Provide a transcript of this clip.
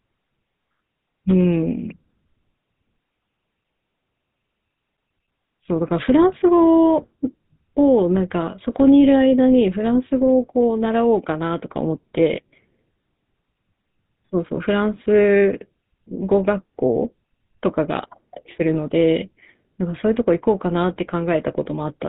うん。そう、だからフランス語を、なんか、そこにいる間にフランス語をこう、習おうかなとか思って、そうそう、フランス語学校とかがあったりするので、なんかそういうとこ行こうかなって考えたこともあった